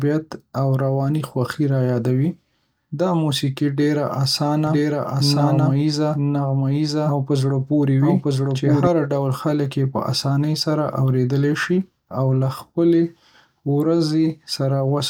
او رواني خوښي رايادوي. دا موسیقي ډېره اسانه، نغمه‌ییزه، او په زړه پورې وي، چې هر ډول خلک یې په اسانۍ سره اورېدلی شي او له خپلې ورځې سره وصل